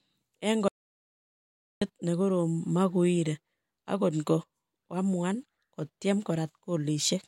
En nekorom Maguire angot koamuan kotyem korat kolisiek